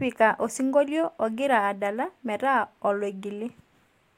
tipika osiongolio ogera adala meeta ologili